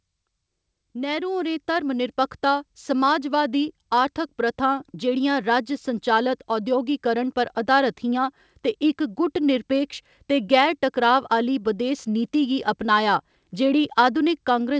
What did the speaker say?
नेहरू होरें धर्मनिरपक्खता, समाजवादी आर्थक प्रथां जेह्‌‌ड़ियां राज्य संचालित औद्योगीकरण पर अधारत हियां ते इक गुटनिरपेक्ष ते गैर टकराव आह्‌ली बदेस नीति गी अपनाया जेह्‌‌ड़ी अधुनिक कांग्रेस